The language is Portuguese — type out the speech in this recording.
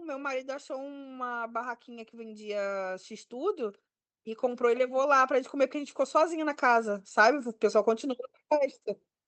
meu marido achou uma barraquinha que vendia x-tudo e comprou e levou lá pra gente comer, porque a gente ficou sozinha na casa, sabe? O pessoal continuou na festa.